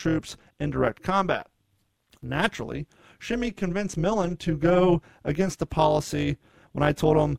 troops in direct combat. Naturally, Shimi convinced Millin to go against the policy when I told him,